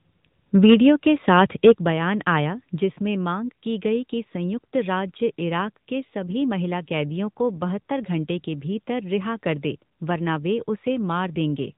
Video के साथ एक बयान आया जिसमें मांग की गई कि संयुक्त राज्य इराक़ के सभी महिला कैदियों को बहत्तर घंटे के भीतर रिहा कर दे वरना वे उसे मार देंगे।